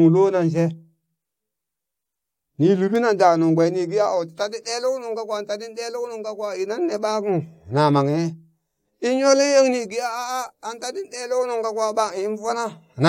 lo nan she ni luɓi nan da nungkew ni ge a tati ɗe luk nuŋ kakwa ta ti ɗe luk nung kakwa idan ne ɓakung na manghe, in yole yeng ni ge a a'an tatin ɗe luk nuŋ kakwa ɓang in fona na